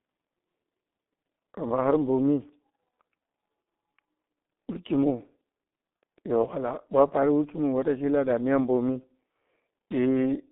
amma har bomi wikhemu yoh walah weh paro wikhimu watakila niya bomi ɗi